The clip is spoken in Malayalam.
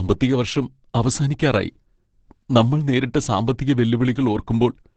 സാമ്പത്തിക വർഷം അവസാനിക്കാറായി. നമ്മൾ നേരിട്ട സാമ്പത്തിക വെല്ലുവിളികൾ ഓർക്കുമ്പോൾ